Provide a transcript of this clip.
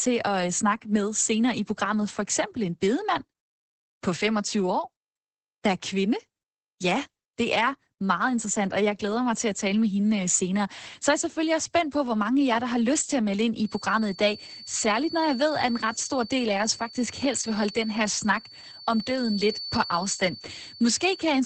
til at øh, snakke med senere i programmet. For eksempel en bedemand på 25 år, der er kvinde. Ja, det er meget interessant, og jeg glæder mig til at tale med hende øh, senere. Så er jeg selvfølgelig også spændt på, hvor mange af jer, der har lyst til at melde ind i programmet i dag. Særligt når jeg ved, at en ret stor del af os faktisk helst vil holde den her snak om døden lidt på afstand. Måske kan jeg